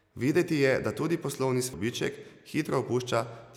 Videti je, da tudi poslovni svet, dobiček, hitro opušča